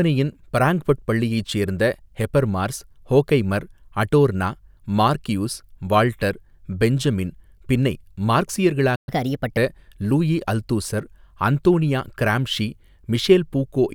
ஜெர்மனியின் பிராங்க்பட் பள்ளியைச் சேர்ந்த Habermas Horkheimer Adorno Marcuse Walter Benjamin பின்னை மார்க்ஸியர்களாக அறியப்பட்ட Louis Althusser Antonio Gramsci Michel Foucault